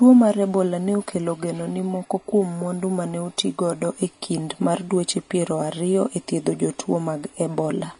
tuo mar ebola ne okelo geno ni moko kuom mwandu mane oti godo e kind mar dweche piero ariyo e thiedho jotuo mag ebola,